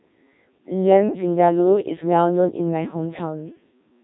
Lamb Vindaloo IS Well known in My Hometown